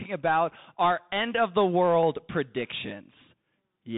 about are end of the world predictions.